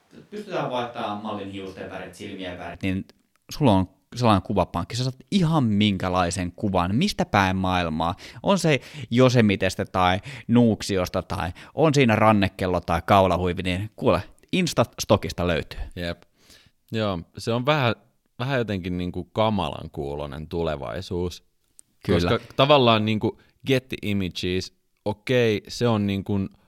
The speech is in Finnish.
että pystytään vaihtamaan mallin hiusten värit, silmien värit, niin sulla on sellainen kuvapankki, sä saat ihan minkälaisen kuvan, mistä päin maailmaa, on se Josemitestä tai Nuuksiosta tai on siinä rannekello tai kaulahuivi, niin kuule, Instastokista löytyy. Jep. Joo, se on vähän, vähän jotenkin niin kuin kamalan kuulonen tulevaisuus. Kyllä. Koska tavallaan niin kuin Getty Images okei, okay, se on niin kuin